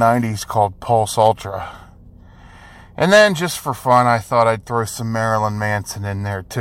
90s called Pulse Ultra. And then, just for fun, I thought I'd throw some Marilyn Manson in there too